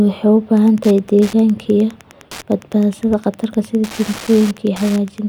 waxay u baahan tahay deegaan ka badbaadsan khataraha sida kiimikooyinka iyo xajiinta